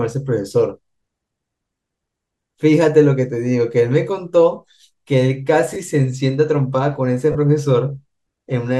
ese profesor. Fíjate lo que te digo, que él me contó que él casi se enciende a trompada con ese profesor en una